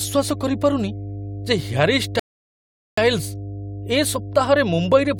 ବିଶ୍ୱାସ କରିପାରୁନି ଯେ ହ୍ୟାରି ଷ୍ଟାଇଲ୍ସ ଏ ସପ୍ତାହରେ ମୁମ୍ବାଇରେ